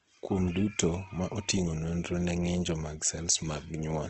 kuom duto, ma oting'o nonro ne ng'injo mag cels mag nyuol